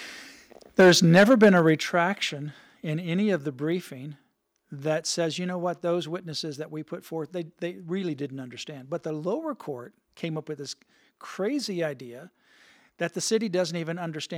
there's never been a retraction in any of the briefing that says, you know what, those witnesses that we put forth, they, they really didn't understand. But the lower court came up with this crazy idea that the city doesn't even understand